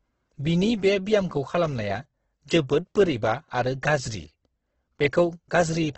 बिनि बे ब्यामखौ खालामनाया जोबोद बोरैबा आरो गाज्रि, बेखौ गाज्रि-फाज्रि